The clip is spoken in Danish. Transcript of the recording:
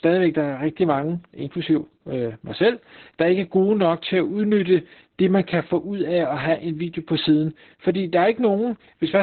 stadigvæk, der er rigtig mange, inklusiv øh, mig selv, der ikke er gode nok til at udnytte det, man kan få ud af at have en video på siden. Fordi der er ikke nogen, hvis først